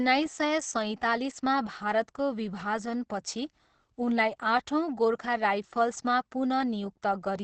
उन्नाइस सय सैँतालिसमा भारतको विभाजनपछि उनलाई आठौँ गोर्खा राइफल्समा पुनः नियुक्त गरियो।